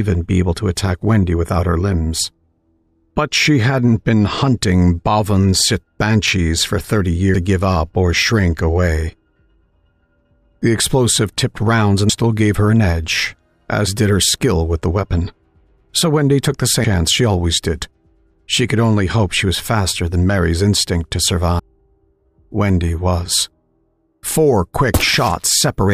even be able to attack Wendy without her limbs. But she hadn't been hunting Baobhan Sith banshees for 30 years to give up or shrink away. The explosive tipped rounds in pistol gave her an edge, as did her skill with the weapon. So Wendy took the same chance she always did. She could only hope she was faster than Mary's instinct to survive. Wendy was. Four quick shots separated